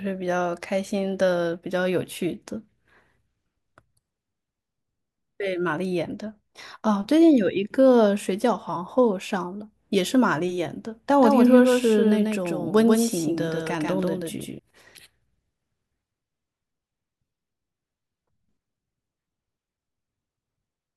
是比较开心的，比较有趣的。对，玛丽演的。哦，最近有一个《水饺皇后》上了，也是玛丽演的，但我听说是那种温情的、感动的剧。